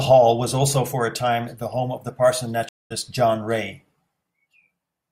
hall was also for a time the home of the parson-naturalist John Ray.